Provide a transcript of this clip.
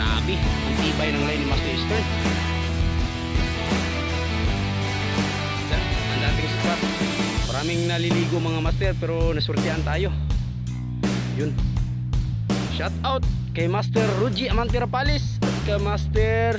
Grabe kasabay ng ni Master. Ang dating spot. Maraming naliligo mga master pero nasurtihan tayo. Yun. Shout out kay Master Ruji Amantira Palis at kay Master